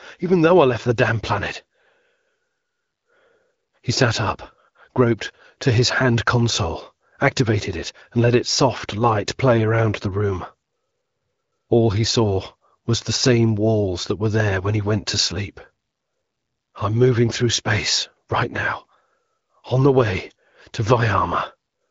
even though I left the damn planet. He sat up, groped to his hand console, activated it, and let its soft light play around the room. All he saw was the same walls that were there when he went to sleep. I'm moving through space right now, on the way to Viama.